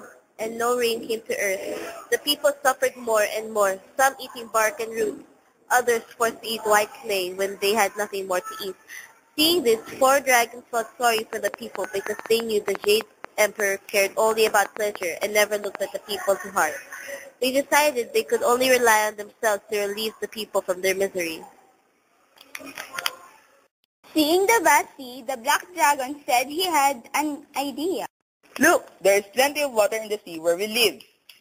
and no rain came to earth. The people suffered more and more, some eating bark and roots, others forced to eat white clay when they had nothing more to eat. Seeing this, four dragons felt sorry for the people because they knew the Jade Emperor cared only about pleasure and never looked at the people's heart. They decided they could only rely on themselves to relieve the people from their misery. Seeing the vast sea, the black dragon said he had an idea. Look, there is plenty of water in the sea where we live.